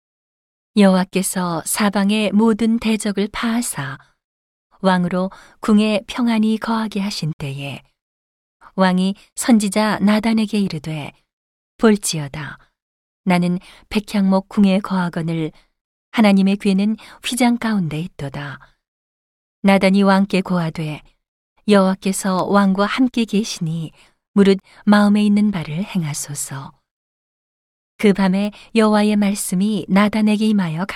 여호와께서 사방의 모든 대적을 파하사 왕으로 궁에 평안히 거하게 하신 때에 왕이 선지자 나단에게 이르되 볼지어다 나는 백향목 궁에 거하거늘 하나님의 괴는 휘장 가운데 있도다 나단이 왕께 고하되 여호와께서 왕과 함께 계시니 무릇 마음에 있는 바를 행하소서 그 밤에 여호와의 말씀이 나단에게 임하여